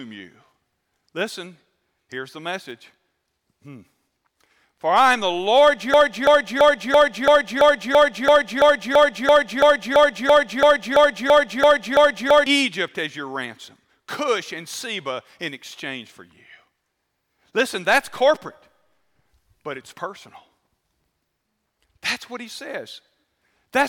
you. Listen, here's the message. Hmm. For I am the Lord your Egypt as your ransom, Cush and Seba in exchange for you. Listen, that's corporate, but it's personal. That's what he says. That's